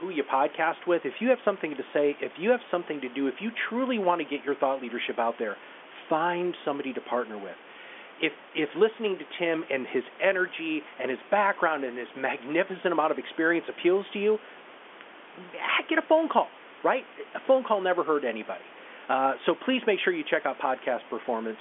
who you podcast with. If you have something to say, if you have something to do, if you truly want to get your thought leadership out there, find somebody to partner with if if listening to Tim and his energy and his background and his magnificent amount of experience appeals to you, get a phone call right? A phone call never hurt anybody. Uh, so please make sure you check out